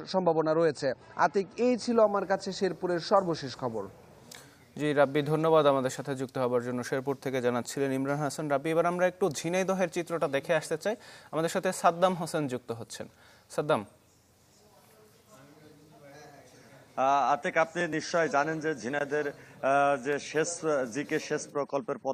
সম্ভাবনা রয়েছে আতিক এই ছিল আমার কাছে শেরপুরের সর্বশেষ খবর জি রাব্বি ধন্যবাদ আমাদের সাথে যুক্ত হওয়ার জন্য শেরপুর থেকে জানাচ্ছিলেন ইমরান হাসান রাব্বি এবার আমরা একটু ঝিনাইদহের চিত্রটা দেখে আসতে চাই আমাদের সাথে সাদ্দাম হোসেন যুক্ত হচ্ছেন সাদ্দাম আতেক আপনি নিশ্চয় জানেন যে ঝিনাইদের যে শেষ জিকে শেষ প্রকল্পের